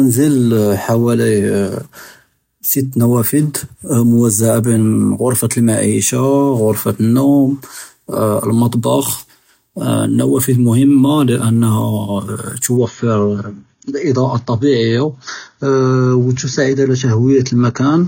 פִּלְמַנְזֵל סִתַּת נַוַאפְז מְזוּעָה בֵּין חֻ'רְפַּת לְמְעִישַה וְחֻ'רְפַּת לְנּוֹם וּלְמַטְבַּח, לְנַּוַאפְז מְהִימָּה לְאַנַהָּה תּוֹפֶּר לְאַדְּ'אַא הַטַבִּיעִי וּתְסַעֶד עַלַא תַהְוִיַאת לְמְקַאן.